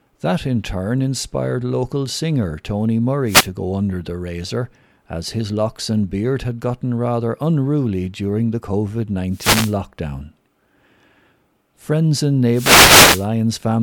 That in turn inspired local singer Tony Murray to go under the razor, as his locks and beard had gotten rather unruly during the COVID 19 lockdown. Friends and neighbours of the Lyons